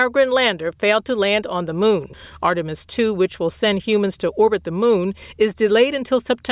Peregrine lander failed to land on the moon. Artemis 2, which will send humans to orbit the moon, is delayed until September